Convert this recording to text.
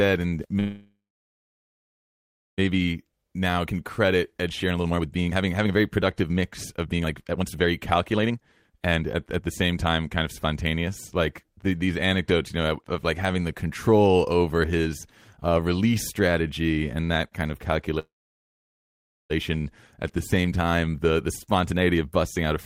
said and maybe now can credit Ed Sheeran a little more with being having having a very productive mix of being like at once very calculating and at, at the same time kind of spontaneous like the, these anecdotes you know of, of, like having the control over his uh, release strategy and that kind of calculation at the same time the the spontaneity of busting out a